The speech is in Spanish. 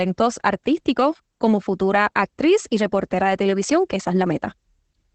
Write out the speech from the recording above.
talentos artísticos como futura actriz y reportera de televisión, que esa es la meta.